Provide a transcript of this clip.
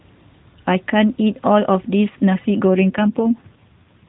I can't eat all of this Nasi Goreng Kampung